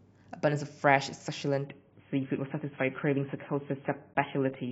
abundance of fresh succulent seafood will satisfy your cravings for coastal specialities